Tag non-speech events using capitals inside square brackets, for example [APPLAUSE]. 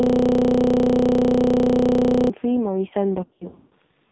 Tony Humphrey Morrison Burkill [NOISE]